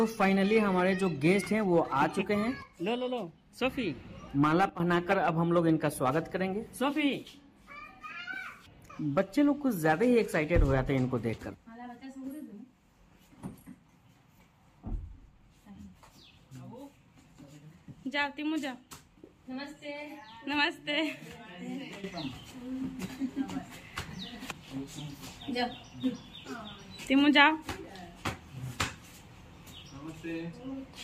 finally हमारे जो guest हैं वो आ चुके हैं लो लो लो सोफी माला पहनाकर अब हम लोग इनका स्वागत करेंगे सोफी बच्चे लोग कुछ ज्यादा ही एक्साइटेड हो जाते हैं इनको देख कर जाती मुझे नमस्ते नमस्ते नमस्ते जा तिमु जाओ नमस्ते